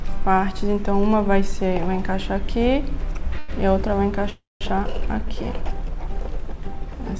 partes, então uma vai, ser, vai encaixar aqui e a outra vai encaixar aqui.